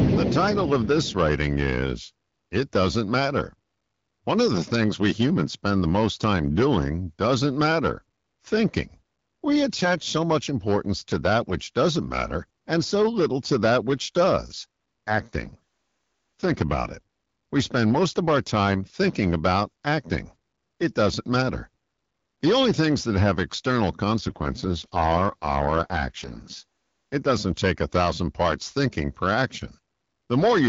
title of this writing is It Doesn't Matter. One of the things we humans spend the most time doing doesn't matter thinking. We attach so much importance to that which doesn't matter and so little to that which does acting. Think about it. We spend most of our time thinking about acting. It doesn't matter. The only things that have external consequences are our actions. It doesn't take a thousand parts thinking per action. The more you